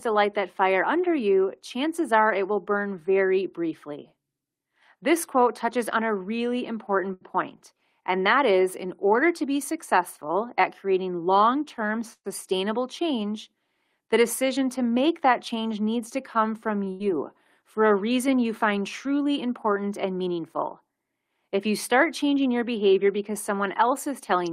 to light that fire under you, chances are it will burn very briefly. This quote touches on a really important point, and that is in order to be successful at creating long term sustainable change, the decision to make that change needs to come from you for a reason you find truly important and meaningful. If you start changing your behavior because someone else is telling